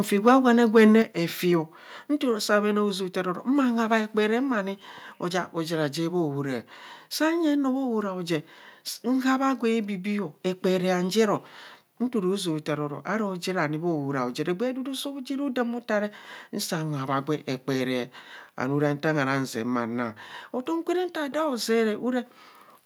nfi gwagwa gwen ne efi saa me nạng ozaa nta oro ma habha ekperee mani aja ojeraje bha ohora saa nyeng nro bha ohora ho jer nhabha gwe hebikii hekperee han jero nto ro zạạ oro bha ohora hojero egbee dudu so jero atare nsang habha gwe hekpere and ara nta haraa hotom kwe re nta daa hozeree ora